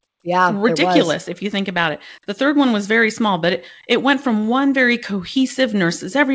yeah ridiculous if you think about it the third one was very small but it, it went from one very cohesive nurses